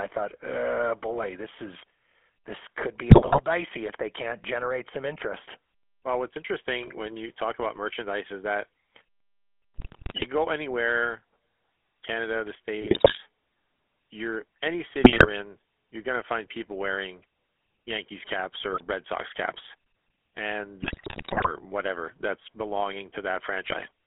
i thought uh, boy this is this could be a little dicey if they can't generate some interest well, what's interesting when you talk about merchandise is that you go anywhere, Canada, the States, you're any city you're in, you're going to find people wearing Yankees caps or Red Sox caps and or whatever that's belonging to that franchise.